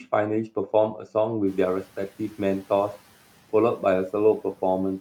finalist perform a song with their respective mentors followed by a solo performance